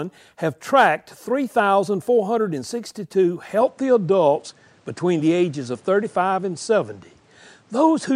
have tracked 3,462 healthy adults between the ages of 35 and 70. Those who